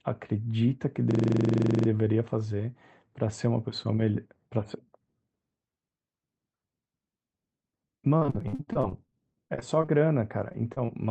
acredita que deveria fazer para ser uma pessoa melhor? Mano, então, é só grana, cara. Então, mas